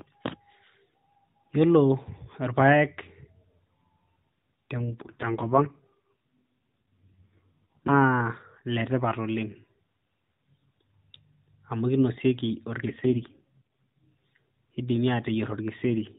yiolo irpayek tenkop ang naa iletipat oleng amu kinosieki orkeseri idimi ateyierr orkeseri